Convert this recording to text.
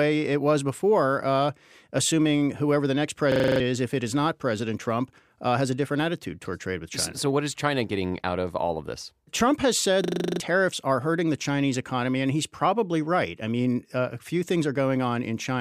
way it was before, uh, assuming whoever the next president is, if it is not President Trump, uh, has a different attitude toward trade with China. So, what is China getting out of all of this? Trump has said tariffs are hurting the Chinese economy, and he's probably right. I mean, uh, a few things are going on in China.